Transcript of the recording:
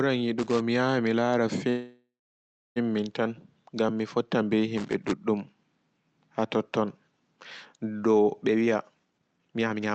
ɓuran yiɗugo mi yaha mi lara film minta ngam mi fotta ɓe himɓe ɗuɗɗum ɗou ɓe wi'a mi yaha mi nyama